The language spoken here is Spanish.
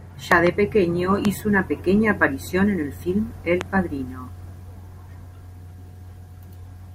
Ya de pequeño, hizo una pequeña aparición en el filme "El Padrino".